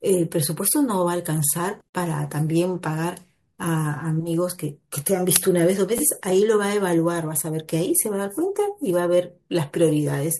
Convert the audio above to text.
el presupuesto no va a alcanzar para también pagar a amigos que, que te han visto una vez o veces. Ahí lo va a evaluar, vas a ver que ahí se va a dar cuenta y va a ver las prioridades.